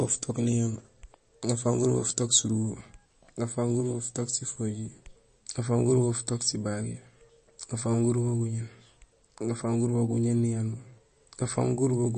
futook niyanuur, gafang gurubo futook surubo, gafang gurubo futook sifojiir, gafang gurubo futook sibagiir, gafang gurubo guñéén, gafang gurubo guñéén niyanuur, gafang gurubo